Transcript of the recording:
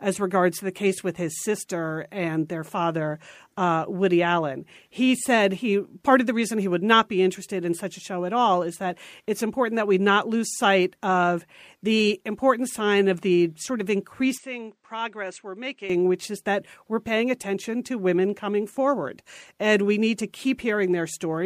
as regards to the case with his sister and their father, uh, Woody Allen. He said he part of the reason he would not be interested in such a show at all is that it's important that we not lose sight of the important sign of the sort of increasing progress we're making, which is that we're paying attention to women coming forward. And we need to keep hearing their stories.